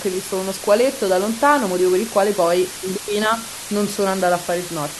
visto uno squaletto da lontano, motivo per il quale poi, indovina, non sono andata a fare snorkeling,